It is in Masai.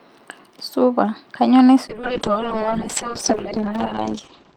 supa kainyio naisudori toolomon leseuseu letenakata nji